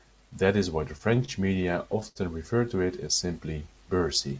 That is why the French media often refer to it as simply "Bercy".